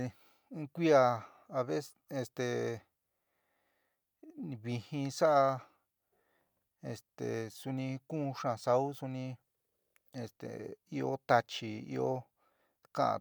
in kuia este vɨjɨn sa'a esté suni kuún xaán sa'u, suni esté ɨó táchi, ɨó ka'an